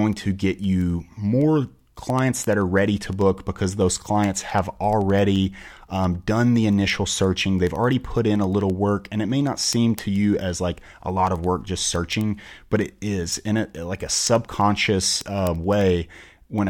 going to get you more clients that are ready to book because those clients have already um, done the initial searching. They've already put in a little work, and it may not seem to you as like a lot of work just searching, but it is in a, like a subconscious uh, way when